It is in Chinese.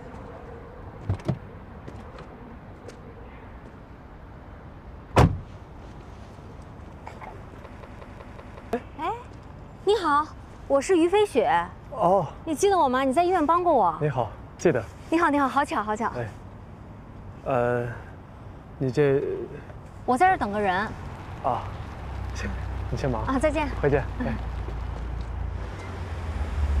我是于飞雪。哦，你记得我吗？你在医院帮过我。你好，记得。你好，你好，好巧，好巧。哎，呃，你这……我在这等个人。啊，行，你先忙。啊，再见。再见。